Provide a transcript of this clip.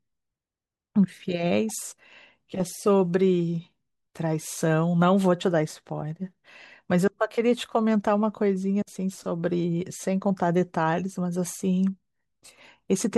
Infiéis, que é sobre traição. Não vou te dar spoiler, mas eu só queria te comentar uma coisinha assim sobre, sem contar detalhes, mas assim, esse